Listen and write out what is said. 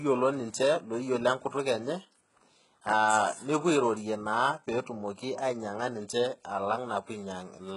loyiolo ninche oyiolo enkituk enye nepuo airorie petumoki anyanga ninche alanga enepuo ainyang